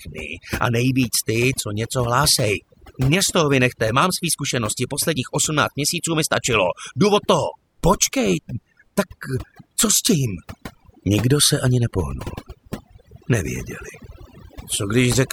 všechny a nejvíc ty, co něco hlásej. Mě z toho vynechte, mám svý zkušenosti, posledních 18 měsíců mi stačilo. Důvod toho. Počkej, tak co s tím? Nikdo se ani nepohnul. Nevěděli. Co když